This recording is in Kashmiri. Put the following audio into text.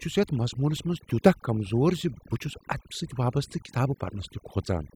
چھس یتھ مضمونس منز تِیوتاہ کمزور ز بہٕ چھس اتھ سۭتۍ وابستہٕ کتابہٕ پرنس تہ کھوژان۔